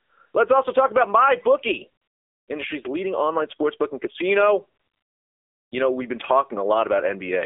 let's also talk about my bookie industry's leading online sportsbook and casino you know we've been talking a lot about nba